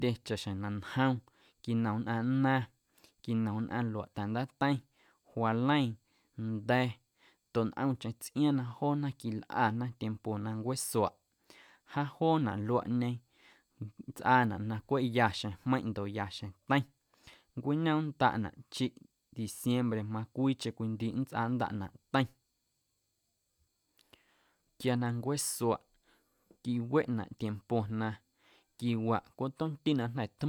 chaꞌxjeⁿ na ntjom quinom nnꞌaⁿ nnaⁿ, quinom nnꞌaⁿ luaꞌta̱ndaateiⁿ, jualeiⁿ, nda̱ ndoꞌ ntꞌomcheⁿ tsꞌiaaⁿ na joona quilꞌana tiempo na ncueesuaꞌ jajoonaꞌ luaꞌñe nntsꞌaanaꞌ na cweꞌ ya xjeⁿ jmeiⁿꞌ ndoꞌ ya xjeⁿ teiⁿ nncweꞌñomndaꞌnaꞌ chiꞌ diciembre macwiicheⁿ cwiindiiꞌ nntsꞌaandaꞌnaꞌ teiⁿ. Quia na ncueesuaꞌ quiweꞌnaꞌ tiempo na quiwaꞌ cweꞌ tomti na jnda̱